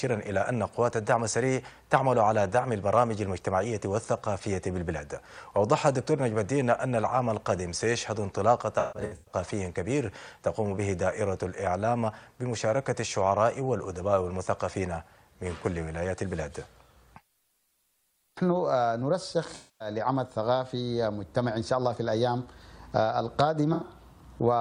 مشيرا إلى أن قوات الدعم السريع تعمل على دعم البرامج المجتمعية والثقافية بالبلاد وأوضح الدكتور نجم الدين أن العام القادم سيشهد انطلاقة عمل ثقافي كبير تقوم به دائرة الإعلام بمشاركة الشعراء والأدباء والمثقفين من كل ولايات البلاد نحن آه، نرسخ لعمل ثقافي آه، مجتمعي إن شاء الله في الأيام القادمة